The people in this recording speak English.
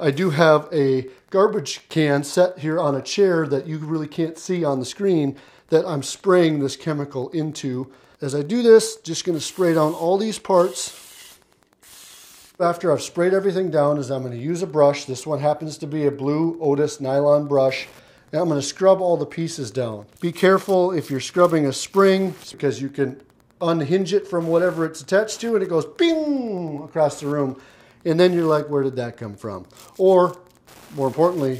I do have a garbage can set here on a chair that you really can't see on the screen that I'm spraying this chemical into. As I do this, just gonna spray down all these parts after I've sprayed everything down is I'm going to use a brush. This one happens to be a blue Otis nylon brush. And I'm going to scrub all the pieces down. Be careful if you're scrubbing a spring because you can unhinge it from whatever it's attached to and it goes bing across the room. And then you're like, where did that come from? Or more importantly,